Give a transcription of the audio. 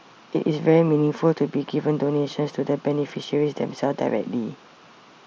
it is very meaningful to be giving donations to the beneficiaries themselves directly